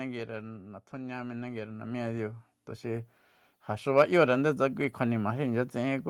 minenguire natjunia minenguire namiña diu tuxi ja xuba'yure ndetsakui kjuanima xi inchya tsi'in ja ku